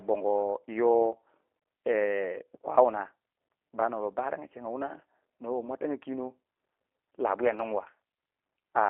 bongo yo kwa wuna ba naba baranga shangya wuna numa ba mwatiangya kino labwiya ninwa